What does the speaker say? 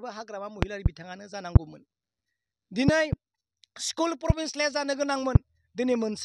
हाग्रामा महिलारि बिथाङानो जानांगौमोन दिनै स्कुल प्रभिन्सलाया जानो गोनांमोन दिनै मोनसेबो